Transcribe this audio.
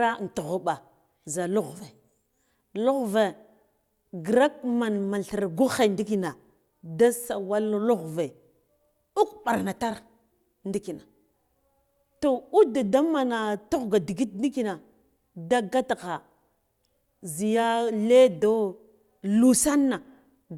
in tu ghuba za lugve lugve grak man man thrire gughe ndikina toh ude da mana tughga digit ndikina da gata kha ziya ledo lusanna da